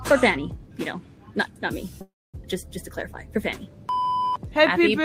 For Fanny, you know, not not me. Just just to clarify, for Fanny. Happy, Happy